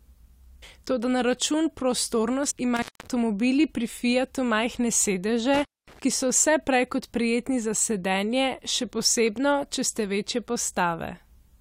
Toda na račun prostornosti imajo avtomobili pri Fiatu majhne sedeže, ki so vse prej kot prijetni za sedenje, še posebno, če ste večje postave.